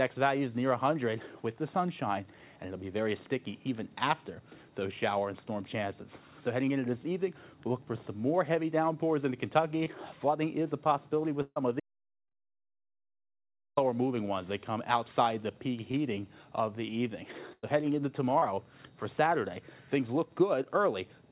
index values near 100 with the sunshine, and it'll be very sticky even after those shower and storm chances. So heading into this evening, we'll look for some more heavy downpours into Kentucky. Flooding is a possibility with some of slower moving ones. They come outside the peak heating of the evening. So heading into tomorrow for Saturday, things look good early,